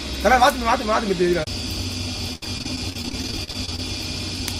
தலை மாத்து மாத்து மாத்து மித்து